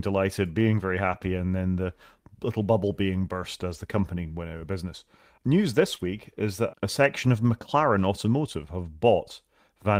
delighted, being very happy, and then the little bubble being burst as the company went out of business. News this week is that a section of McLaren Automotive have bought